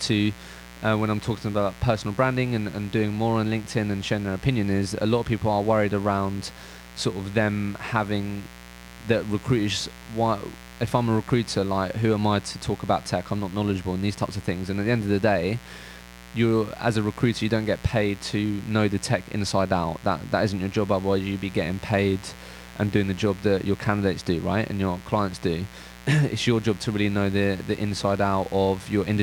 to uh, when I'm talking about personal branding and, and doing more on LinkedIn and sharing their opinion is a lot of people are worried around sort of them having that recruiters why if I'm a recruiter like who am I to talk about tech I'm not knowledgeable in these types of things and at the end of the day you as a recruiter you don't get paid to know the tech inside out that that isn't your job otherwise you'd be getting paid and doing the job that your candidates do right and your clients do it's your job to really know the the inside out of your